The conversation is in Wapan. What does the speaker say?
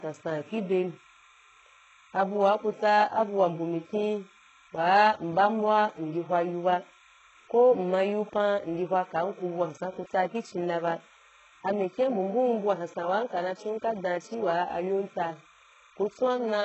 wasansan ki ben. Abu wa ku tsa, abu wa mbu mikhi wa’a nbam bu’a nde hwa yu ba, ko ima yu pan, ndi hwa kan ku, bu wasansan ku tsa ki chin da ban. A mikhi wa mbu mbu bu wasansan nka na chiu nka dan ci wa ayon tsa, ku twan